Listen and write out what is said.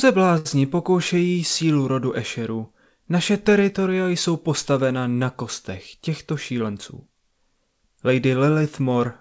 blázni pokoušejí sílu rodu Ešeru. Naše teritoria jsou postavena na kostech těchto šílenců. Lady Lilith Moore,